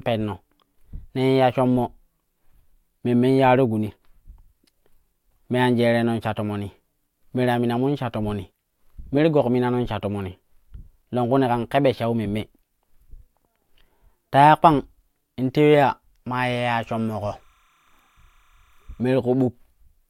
penna, nen ya shommo memmen yaro guni me anjerenon sha tomoni, me ta minamu in sha tomoni, me ti gog minanan sha tomoni longku ne kan kebe shau memme. Ta ya kpang in tewi ya maa yeya shommoƙo me ti ku buk